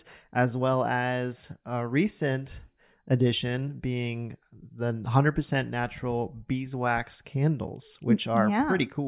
as well as a recent addition being the 100% natural beeswax candles, which are yeah. pretty